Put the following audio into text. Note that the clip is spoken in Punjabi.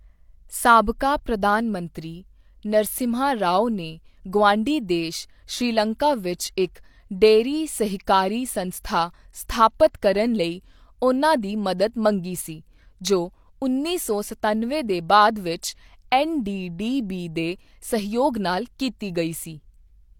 ਸਾਬਕਾ ਪ੍ਰਧਾਨ ਮੰਤਰੀ, ਨਰਸਿਮਹਾ ਰਾਓ ਨੇ ਗੁਆਂਢੀ ਦੇਸ਼ ਸ੍ਰੀਲੰਕਾ ਵਿੱਚ ਇੱਕ ਡੇਅਰੀ ਸਹਿਕਾਰੀ ਸੰਸਥਾ ਸਥਾਪਤ ਕਰਨ ਲਈ ਉਨ੍ਹਾਂ ਦੀ ਮਦਦ ਮੰਗੀ ਸੀ ਜੋ ਉੱਨੀ ਸੌ ਸਤਨਵੇਂ ਦੇ ਬਾਅਦ ਵਿੱਚ ਐੱਨ.ਡੀ.ਡੀ.ਬੀ ਦੇ ਸਹਿਯੋਗ ਨਾਲ ਕੀਤੀ ਗਈ ਸੀ।